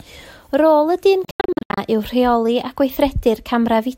Rôl y dyn camera yw rheoli a gweithredu'r camera